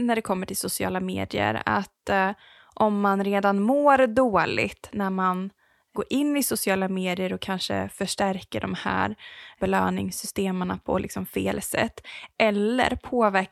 när det kommer till sociala medier, att eh, om man redan mår dåligt när man går in i sociala medier och kanske förstärker de här belöningssystemen på liksom fel sätt, eller påverkas